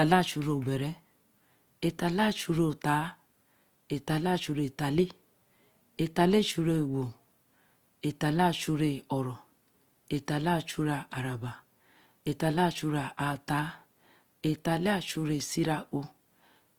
leē a-chuu re bere e Haā leē a-chuu re oHaā e Haā leē a-chuu re e Haā leē e Haā leē a-chuu re ē-wo e Haā leē a-chuu re o-ro e Haā leē a-chuu re aā ra ba e Haā leē a-chuu re aā Haā e Haā leē a-chuu re sīe ra o